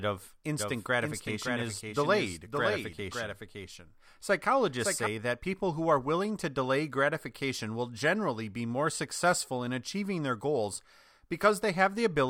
of instant gratification is delayed gratification. Psychologists say that people who are willing to delay gratification will generally be more successful in achieving their goals because they have the ability